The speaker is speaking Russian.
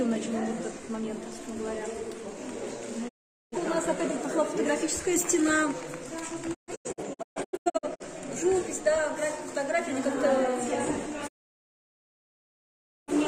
объемная, чем в этот момент, собственно говоря. у нас опять пошла фотографическая стена. Вообще тут э, живопись, да, фотографии, они как-то